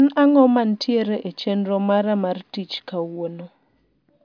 ang`o mantiere e chenro mara mar tich kauono